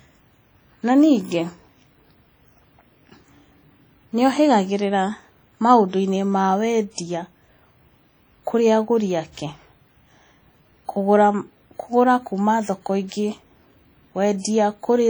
Na ningĩ nĩohĩgagĩrĩra maũndũ-inĩ ma wendia kũrĩ agũri ake. Kũgũra kuuma thoko ingĩ, kwendia kũrĩ